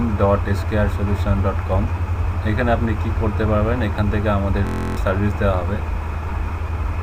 dot SK R solution dot com এখানে আপনি কি করতে পারবেন এখান থেকে আমাদের সার্ভিস দেওয়া হবে